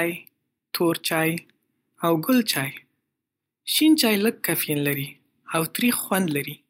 تور چای، او ګل‌چای. شین چای لږ کافین لري او تریخ خوند لري.